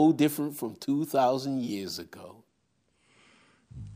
different from 2,000 years ago.